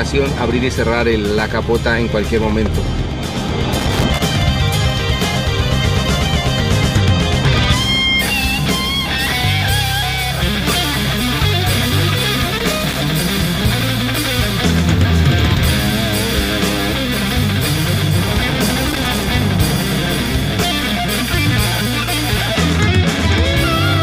operación, abrir y cerrar la capota en cualquier momento.